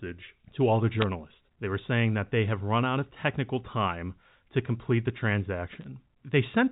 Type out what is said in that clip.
message to all the journalists. They were saying that they have run out of technical time to complete the transaction. They sent